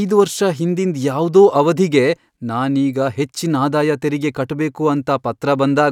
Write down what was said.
ಐದ್ ವರ್ಷ ಹಿಂದಿಂದ್ ಯಾವ್ದೋ ಅವಧಿಗೆ ನಾನ್ ಈಗ ಹೆಚ್ಚಿನ್ ಆದಾಯ ತೆರಿಗೆ ಕಟ್ಬೇಕು ಅಂತ ಪತ್ರ ಬಂದಾಗ